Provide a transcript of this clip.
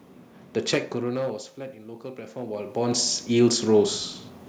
the Czech Koruna was flat in local platform while Bond yields rose